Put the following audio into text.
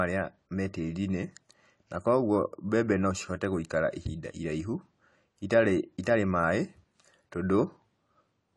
marĩa me tĩri-inĩ, na koguo mbembe no cihote gũikara ihinda iraihu, itarĩ itarĩ maĩ, tondũ